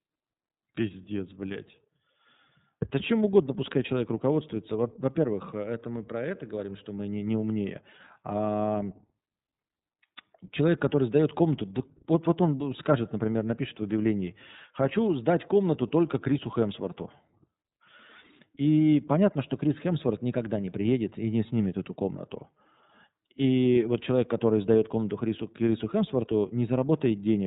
Пиздец, блядь. Да чем угодно пускай человек руководствуется. Во-первых, это мы про это говорим, что мы не, не умнее. А человек, который сдает комнату, да, вот, вот он скажет, например, напишет в объявлении, хочу сдать комнату только Крису Хемсворту. И понятно, что Крис Хемсворт никогда не приедет и не снимет эту комнату. И вот человек, который сдает комнату Хрису, Крису Хемсворту, не заработает денег